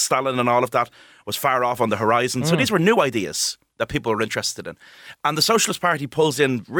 Stalin and all of that was far off on the horizon. Mm. So these were new ideas that people were interested in. And the Socialist Party pulls in